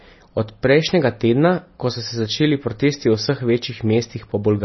Od prejšnjega tedna, ko so se začeli protesti v vseh večjih mestih po